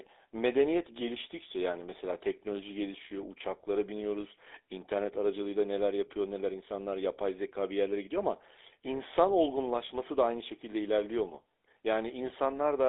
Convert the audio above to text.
medeniyet geliştikçe yani mesela teknoloji gelişiyor, uçaklara biniyoruz, internet aracılığıyla neler yapıyor, neler insanlar yapay zeka bir yerlere gidiyor ama insan olgunlaşması da aynı şekilde ilerliyor mu? Yani insanlar